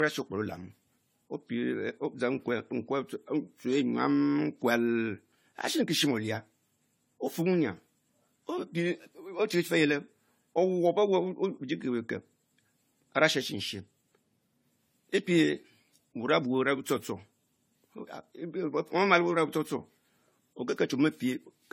s'have Okperr olamus, odjan nkuch ah otsuch kul led ashinkisin Olien, ofen wuyan achickie chie fen eyere, owop even bejle bie Kemiken arasine nyan ah shum Shin epiche warang obu etchong chong omama le wurang tehong tchong okekel chie on mie pich